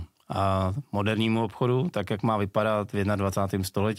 a modernímu obchodu, tak jak má vypadat v 21. století